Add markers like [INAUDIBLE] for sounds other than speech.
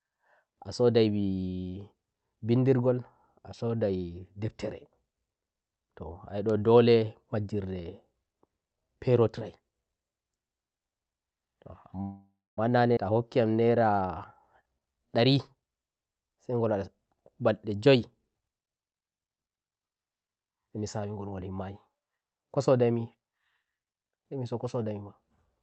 nda"a sodai [HESITATION] mbindirgol a sodai deftere tohayi ndole majjirre perotiraitoh amma nane ta hokki yam naira dari sai ngol wada balde njoyiemi sawi ngol himmayiko sodai misai mi hiso ko shodai mi ma